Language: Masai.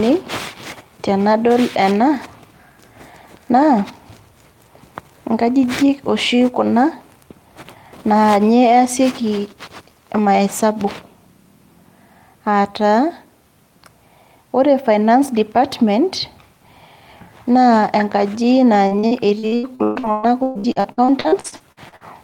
tenadol ena, naa, inkajijik oshi kuna, naanye easieki imaesabu. Ataa, ore finance department, naa enkaji naanye etii kulo tung'anak oji accountants,